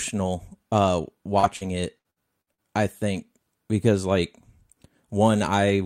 emotional uh watching it. I think because like one I